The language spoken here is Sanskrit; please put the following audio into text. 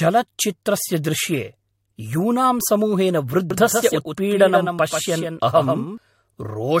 चलच्चित्रस्य दृश्ये यूनां समूहेन वृद्धस्य उत्पीडनं पश्यन् अहं रोषम्